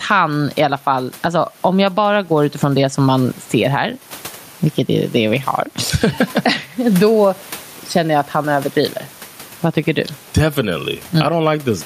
han i alla fall, alltså om jag bara går utifrån det som man ser här, vilket är det vi har, då känner jag att han överdriver. Vad tycker du? Definitely. Mm. I don't like this